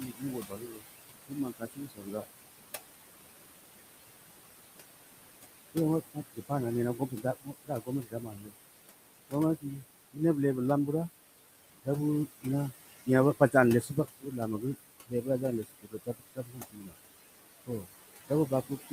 nuu-bood bageulu roo bum ma’n kansin geu songa. Beu maa pireu paana neena gomnati da ma’n noo, gomnati bu neb le bee lam bira, bura bu ina ina ba za’ lesu ba bu lami geu le bureu za’n geu lesu kunu reu dabu kun pina too dabu ba’ kpob